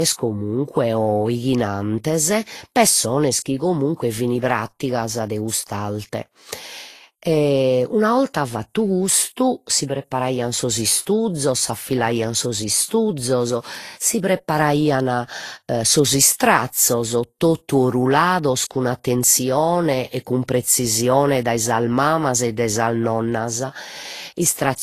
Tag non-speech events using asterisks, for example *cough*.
comunque o *unintelligible* pessones chi comunque fin praticas de cust'arte *hesitation* una 'olta fattu custu si preparaian sos istuzos, s'affilaian sos istuzos, si preparaian e sos istrazzos, totu orulados cun attenzione e cun prezzisione dai sas mamas e dai sas nonnas, istrazzos